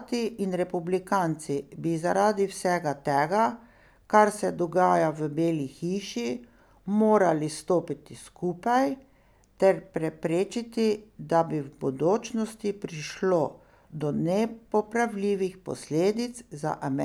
in republikanci bi zaradi vsega tega, kar se dogaja v Beli hiši, morali stopiti skupaj, ter preprečiti, da bi v bodočnosti prišlo do nepopravljivih posledic za